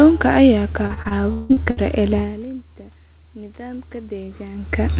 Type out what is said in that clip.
Kalluunka ayaa kaa caawin kara ilaalinta nidaamka deegaanka.